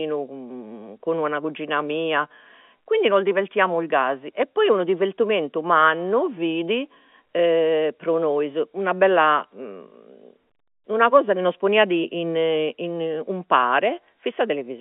ispettaculinu cun u- una cugina mia, quindi nos divertiamus gasi, e poi unu divertimentu mannu fit pro nois una bella una cosa chi nos poniat umpare fit sa